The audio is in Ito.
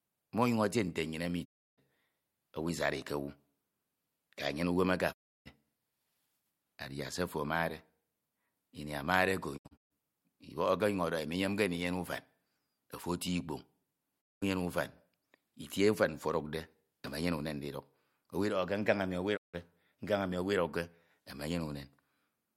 mmo ọnyuñ etie nte nnyin ewu owu isarike owu. Ke nyene uwem eke adia se ofo amade, ini amade ke onyoñ. Ibọhọke onyuñ ọdọhọ imo nyanke ndinyene ufan, ofo etie ikpoñ. Unyene ufan, itie ufan mfo edukde emenyene wuen ndiduk owu idọbọke ke nkan emi owu ideikke, nkam emi owu idukke, menyene unem.